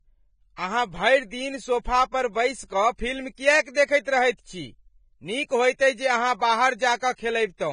अहाँ भरि दिन सोफा पर बैसि कऽ फिल्म किएक देखैत रहैत छी? नीक होइतै जे अहाँ बाहर जा कऽ खेलबितहुँ